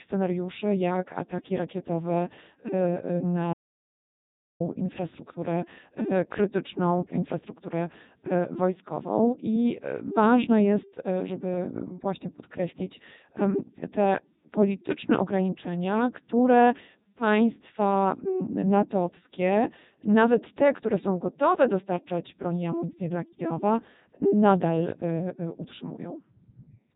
scenariuszy jak ataki rakietowe y, na infrastrukturę krytyczną, infrastrukturę wojskową. I ważne jest, żeby właśnie podkreślić te polityczne ograniczenia, które państwa mm, natowskie, nawet te, które są gotowe dostarczać broni i amunicję dla Kijowa, nadal e, e, utrzymują.